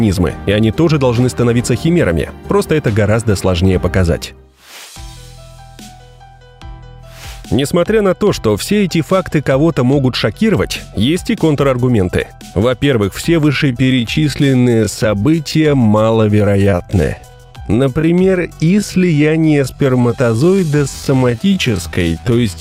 механизмы, и они тоже должны становиться химерами. Просто это гораздо сложнее показать. Несмотря на то, что все эти факты кого-то могут шокировать, есть и контраргументы. Во-первых, все вышеперечисленные события маловероятны. Например, и слияние сперматозоида с соматической, то есть